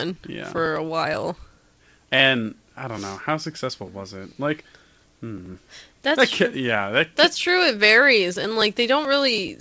yeah. for a while. And I don't know how successful was it. Like, hmm. That's that kid, yeah. That That's true. It varies, and like they don't really